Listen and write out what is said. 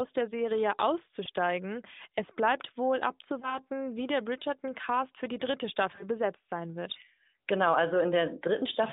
der Serie auszusteigen. Es bleibt wohl abzuwarten, wie der Bridgerton-Cast für die dritte Staffel besetzt sein wird. Genau, also in der dritten Staffel